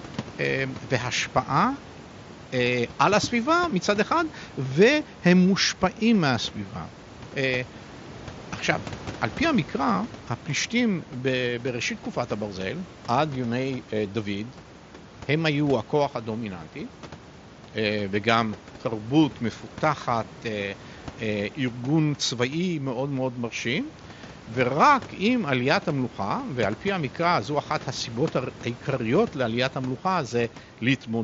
אמ, והשפעה אה, על הסביבה מצד אחד, והם מושפעים מהסביבה. אה, עכשיו, על פי המקרא, הפלישתים בראשית תקופת הברזל, עד ימי אה, דוד, הם היו הכוח הדומיננטי, וגם תרבות מפותחת, ארגון צבאי מאוד מאוד מרשים, ורק עם עליית המלוכה, ועל פי המקרא זו אחת הסיבות העיקריות לעליית המלוכה, זה להתמודד